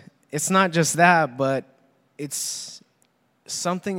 it's not just that, but it's something